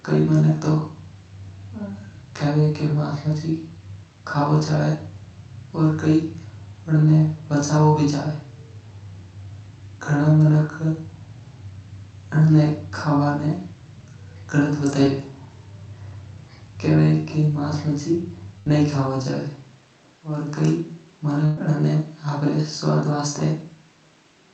माछळिया आपणे जीवन हरु भी बहुत महत्त्वपूर्ण